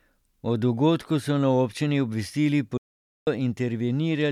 O dogodku so na občini obvestili intervenirali